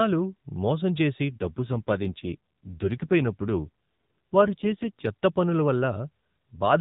జనాలు మోసం చేసి డబ్బు సంపాదించి, దొరికిపోయినప్పుడు, వారు చేసే చెత్త పనుల వల్ల